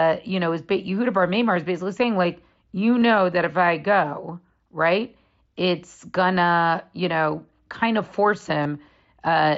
uh, you know, is Yehuda Bar Maimar is basically saying like, you know that if I go, right, it's gonna, you know, kind of force him, uh,